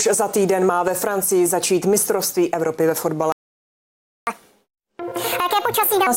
za týden má ve Francii začít mistrovství Evropy ve fotbale. A jaké počasí nás